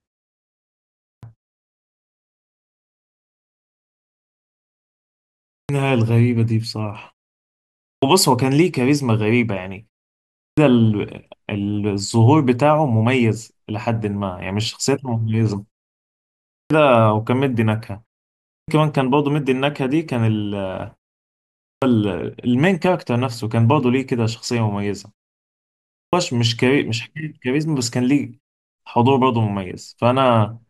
النهاية الغريبة دي بصراحة بص هو كان ليه كاريزما غريبة يعني كده ال- ال- الظهور بتاعه مميز لحد ما يعني مش شخصيته مميزة كده هو كان مدي نكهة كمان كان برضه مدي النكهة دي كان ال- ال- المين كاركتر نفسه كان برضه ليه كده شخصية مميزة هوش مش كاري... مش حكاية كاريزما بس كان ليه حضور برضه مميز فأنا